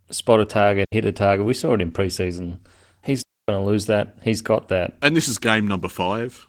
spot a target, hit a target, we saw it in preseason He's going to lose that. He's got that. And this is game number five.